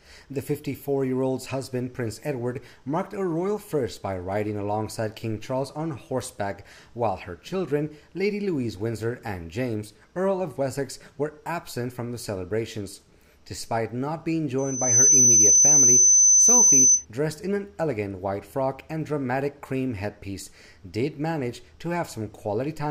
The 54 year old's husband, Prince Edward, marked a royal first by riding alongside King Charles on horseback, while her children, Lady Louise Windsor and James, Earl of Wessex, were absent from the celebrations. Despite not being joined by her immediate family, Sophie, dressed in an elegant white frock and dramatic cream headpiece, did manage to have some quality time